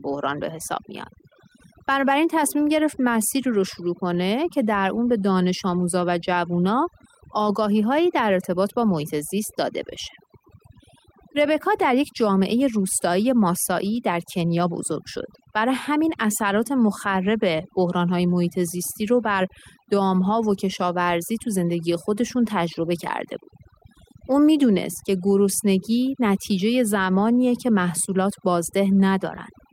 بحران به حساب میاد. بنابراین تصمیم گرفت مسیر رو شروع کنه که در اون به دانش آموزا و جوونا آگاهی هایی در ارتباط با محیط زیست داده بشه. ربکا در یک جامعه روستایی ماسایی در کنیا بزرگ شد. برای همین اثرات مخرب بحرانهای محیط زیستی رو بر دامها و کشاورزی تو زندگی خودشون تجربه کرده بود. اون میدونست که گرسنگی نتیجه زمانیه که محصولات بازده ندارن